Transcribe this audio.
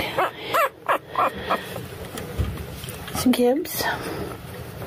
It's Gibbs.